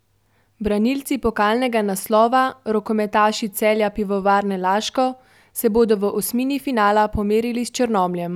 Branilci pokalnega naslova, rokometaši Celja Pivovarne Laško, se bodo v osmini finala pomerili s Črnomljem.